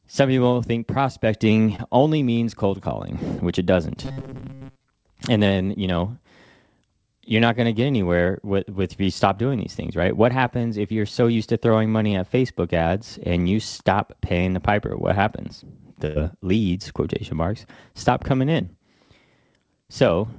Some people think prospecting only means cold calling, which it doesn't. And then, you know, you're not going to get anywhere with, with if you stop doing these things, right? What happens if you're so used to throwing money at Facebook ads and you stop paying the piper? What happens? The leads, quotation marks, stop coming in. So,